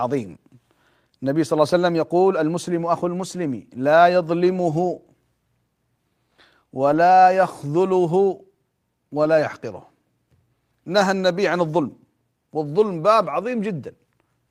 العظيم. النبي صلى الله عليه وسلم يقول المسلم اخو المسلم لا يظلمه ولا يخذله ولا يحقره. نهى النبي عن الظلم والظلم باب عظيم جدا.